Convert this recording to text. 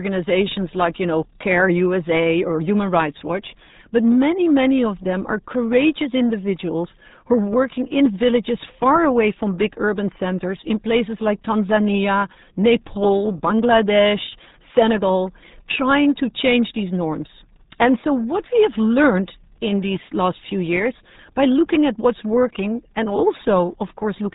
organizations like, you know, Care USA or Human Rights Watch, but many, many of them are courageous individuals who are working in villages far away from big urban centers in places like Tanzania, Nepal, Bangladesh, Senegal, trying to change these norms. And so, what we have learned in these last few years by looking at what's working and also, of course, looking